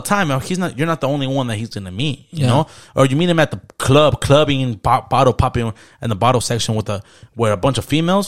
time, he's not. You're not the only one that he's going to meet. You yeah. know, or you meet him at the club, clubbing, bottle popping, and the bottle section with a where a bunch of females.